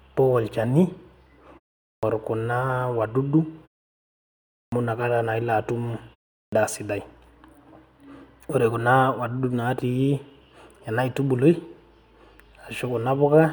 puka olchani orr kuna wadudu inakata naa ilo atum endaa sidai ore kuna wadudu natii ena aitubului ashu kuna puka